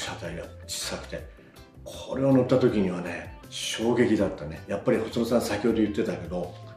車体が小さくてこれを乗った時にはね衝撃だったねやっぱり細野さん先ほど言ってたけど